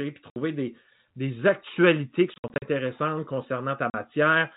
puis trouver des, actualités qui sont intéressantes concernant ta matière,